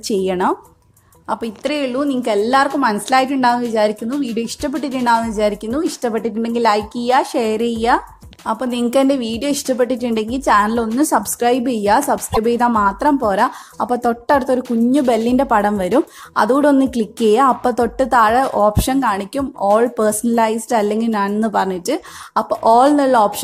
ചെയ്യണം അപ്പോൾ ഇത്രയേ ഉള്ളൂ നിങ്ങൾക്ക് എല്ലാവർക്കും മനസ്സിലായിട്ടുണ്ടാകുമെന്ന് വിചാരിക്കുന്നു വീഡിയോ ഇഷ്ടപ്പെട്ടിട്ടുണ്ടാകുമെന്ന് വിചാരിക്കുന്നു ഇഷ്ടപ്പെട്ടിട്ടുണ്ടെങ്കിൽ ലൈക്ക് ചെയ്യുക ഷെയർ ചെയ്യുക അപ്പോൾ നിങ്ങൾക്ക് എൻ്റെ വീഡിയോ ഇഷ്ടപ്പെട്ടിട്ടുണ്ടെങ്കിൽ ചാനൽ ഒന്ന് സബ്സ്ക്രൈബ് ചെയ്യുക സബ്സ്ക്രൈബ് ചെയ്താൽ മാത്രം പോരാ അപ്പോൾ തൊട്ടടുത്തൊരു കുഞ്ഞു ബെല്ലിൻ്റെ പടം വരും അതുകൂടെ ഒന്ന് ക്ലിക്ക് ചെയ്യുക അപ്പോൾ തൊട്ട് താഴെ ഓപ്ഷൻ കാണിക്കും ഓൾ പേഴ്സണലൈസ്ഡ് അല്ലെങ്കിൽ നൺ എന്ന് പറഞ്ഞിട്ട് അപ്പോൾ ഓൾ എന്നുള്ള ഓപ്ഷനിൽ